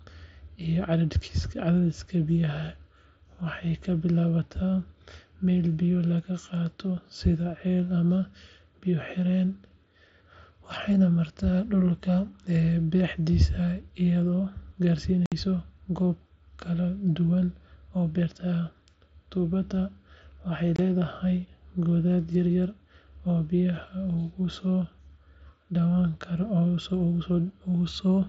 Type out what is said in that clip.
cadaadiska biyaha. Waxay ka bilaabataa meel biyaha laga qaato sida ceel ama biyo-xireen waxayna maraa dhulka dhexdiisa iyadoo gaarsiineysa goobo kala duwan oo beerta ah. Tuubada waxay leedahay godad yaryar oo biyaha uga soo